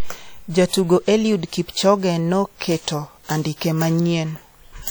Jatugo Eliud Kipchoge noketo andike manyien